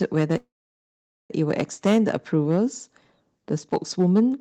whether it will extend the approvals the spokeswoman